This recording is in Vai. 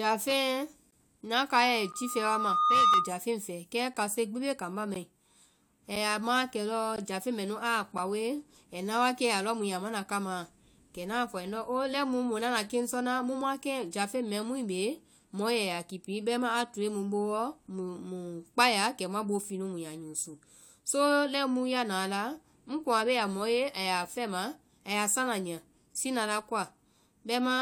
Jáfeŋɛ ŋna kaiɛ i jiifɛ wa ma pɛŋ ai to jáfeŋ fɛɛ. Kɛ kase gbi bee kambá mai, ɛȧ yaa ma wakɛ lɔɔ jáfeŋ mɛnu aa kpaoe, ɛɛ na wakɛ a alɔ muĩ ya mana kama wa? Kɛ ŋna a fɔ a yɛ ŋndɔ oo lɛimu muĩ nana keŋ sɔna, mu mua jáfeŋ mɛɛ bee mɔ ye a ya kipi, bɛmaã a toe mu booɔ muĩ kpai ya kɛ muã boo fii nu mu yaa usu. Soo lɛi mu ya na a la, mu kuŋ a be ya mɔ ye a yaa fɛma, a yaa sana nyia sina la woa, bɛmaã